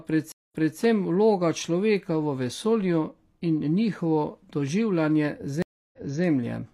predvsem vloga človeka v vesolju in njihovo doživljanje Zemlje.